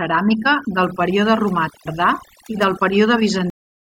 ceràmica del període romà tardà i del període bizantí.